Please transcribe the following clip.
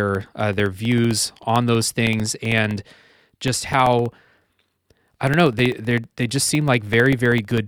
uh, their views on those things and just how I don't know. They they they just seem like very very good